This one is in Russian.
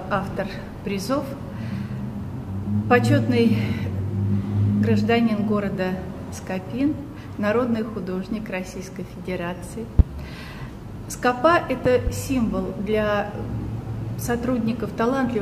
автор призов, почетный гражданин города Скопин, народный художник Российской Федерации – Скопа – это символ для сотрудников, талантливых